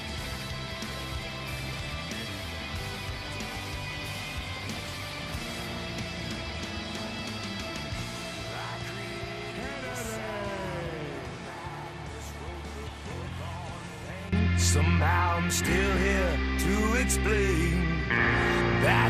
Somehow I'm still here to explain that